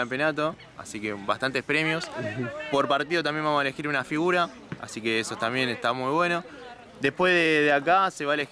campeonato, así que bastantes premios. Por partido también vamos a elegir una figura, así que eso también está muy bueno. Después de, acá se va a